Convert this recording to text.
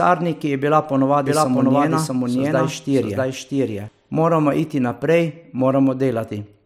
pisarni, ki je bila po navadi samo njena, so zdaj štirje: 'Moramo iti naprej, moramo delati.